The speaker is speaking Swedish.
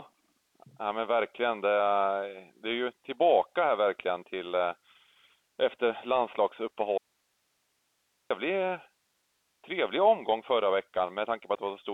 Ja men verkligen. Det, det är ju tillbaka här verkligen till eh, efter landslagsuppehållet. trevlig, trevlig omgång förra veckan med tanke på att det var så stor